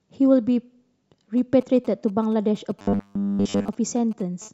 he will be repatriated to Bangladesh upon completion of his sentence